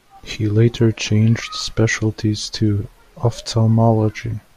He later changed specialties to ophthalmology.